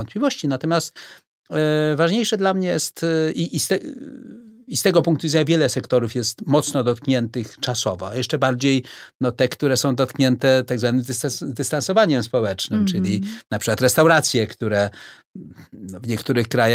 wątpliwości. Natomiast e, ważniejsze dla mnie jest e, i, i i z tego punktu widzenia wiele sektorów jest mocno dotkniętych czasowo, jeszcze bardziej no, te, które są dotknięte tak zwanym dystansowaniem społecznym, mm -hmm. czyli na przykład restauracje, które no, w niektórych krajach